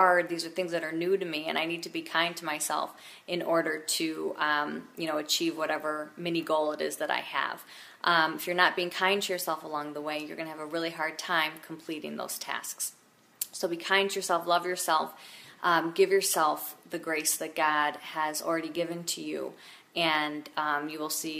yard. These are things that are new to me, and I need to be kind to myself in order to, um, you know, achieve whatever mini goal it is that I have. Um, if you're not being kind to yourself along the way, you're going to have a really hard time completing those tasks. So be kind to yourself, love yourself, um, give yourself the grace that God has already given to you. And um, you will see